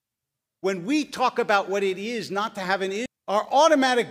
When we talk about what it is not to have an our automatic